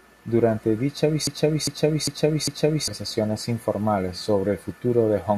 Durante dicha visita, conversaciones informales sobre el futuro de Hong